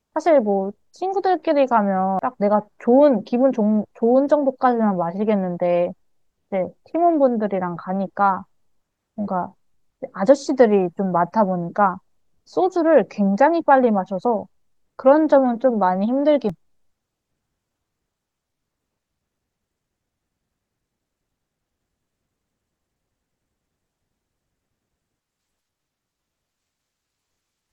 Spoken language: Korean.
사실 뭐 친구들끼리 가면 딱 내가 좋은 기분 좋은, 좋은 정도까지만 마시겠는데 이제 팀원분들이랑 가니까 뭔가 아저씨들이 좀 많다 보니까 소주를 굉장히 빨리 마셔서 그런 점은 좀 많이 힘들긴